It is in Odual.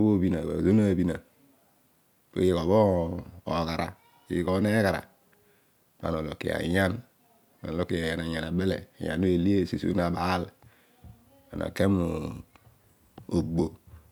obho obhina piigho boho oghara. pana olokiy ayan na loki mayan obho abele ayan obho ele kesi kesi naabaal pana ke mogbo